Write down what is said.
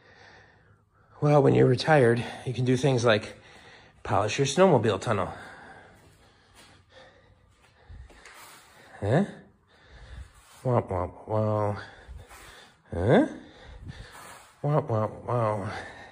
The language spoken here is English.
Well, when you're retired, you can do things like polish your snowmobile tunnel. Huh? Womp womp wow. Huh? Womp womp wow.